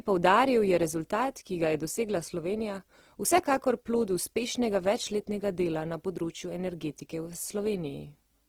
poudaril, je rezultat, ki ga je dosegla Slovenija, vsekakor plod uspešnega večletnega dela na področju energetike v Sloveniji.